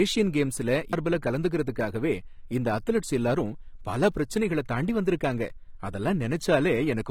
Asian கேம்ஸ்ல சார்புல கலந்துக்கறதுக்காகவே இந்த athletes எல்லாரும் பல பிரச்சனைகளை தாண்டி வந்திருக்காங்க, அதெல்லாம் நினைச்சாலே எனக்கு